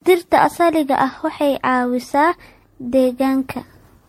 Dhirta asaliga ah waxay ka caawisaa deegaanka.